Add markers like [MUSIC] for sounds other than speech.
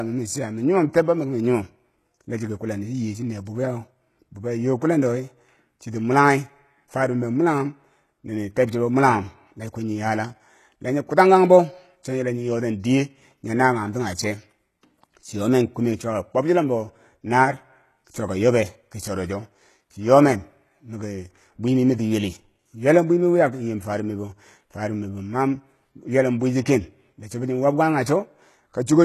miki min chiya, min nyi mom tebbo miki min nyimom la chiki kwilendo chi ye chi ne bubiyawo, bubiyawo yo kwilendo wi, chiti mulanghi, farub mibbo mulanghum nini teb chebbo mulanghum la nyi nkwen nyi yala. la nyi kwitangkanbo chola nyio yoten diye, nyi nakanghum ti kanghe che. [NOISE] chii yomen kume chwiyakeu kwob chulombo naar ki chwiyako yobe, ki choro cho. chi yomen miki bwimi miki yweli, nywelum bwimi wiyak nyim farub mibbo. farub mibbo mam ywelum bwichi ken la chokoto wab kanghi kanghe cho, ka chuko